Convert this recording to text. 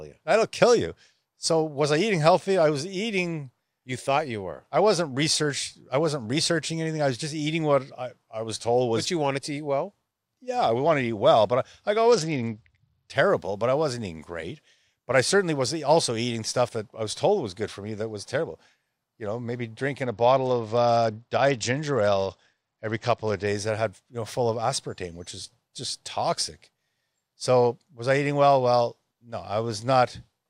you. That'll kill you. So was I eating healthy? I was eating. You thought you were. I wasn't research. I wasn't researching anything. I was just eating what I, I was told was. But you wanted to eat well. Yeah, we wanted to eat well, but I, like I wasn't eating terrible, but I wasn't eating great. But I certainly was also eating stuff that I was told was good for me that was terrible you know, maybe drinking a bottle of uh, diet ginger ale every couple of days that had, you know, full of aspartame, which is just toxic. So was I eating well? Well, no, I was not